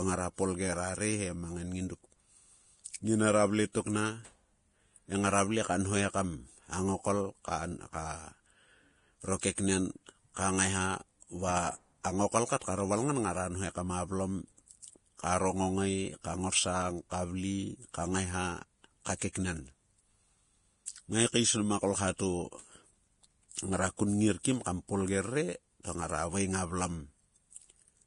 ngar polger a re he mang en ngiduk. Nginera vletok ne he ngara vle ka nho ekam a ngokol ka ro keknen ka ngaeha, va a ngokol kat karo val ngan ngara nho ekam a vlem ngongae, ka ngorsang, ka vle, ka ngae, ka keknen. Ngae kais mnam a kolkha to ngara kun ngir kim kam polger re, to ngara vaeng a vlom. Ipai